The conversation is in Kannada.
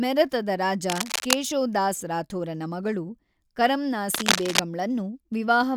ಮೆರತದ ರಾಜ ಕೇಶೋ ದಾಸ್ ರಾಥೋರನ ಮಗಳು ಕರಮ್ನಾಸಿ ಬೇಗಂಳನ್ನು